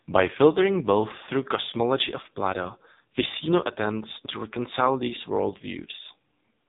By filtering both through cosmology of Plato, Ficino attempts to reconcile these world-views.